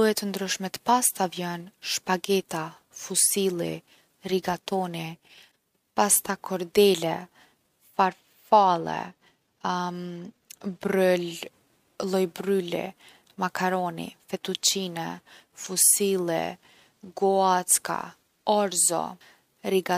Lloje t’ndryshme t’pastave jon, shpageta, fusilli, rigatoni, pasta kordele, farfalle brryl- lloj brylli, makaroni, fetuçine, fusilli, guacka, orzo,